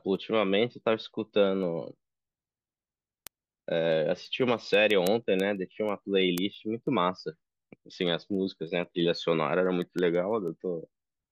ultimamente eu tava escutando, eh, assisti uma série ontem, né? daí Tinha uma playlist muito massa. Assim, as músicas, né? A trilha sonora era muito legal. Eu tô,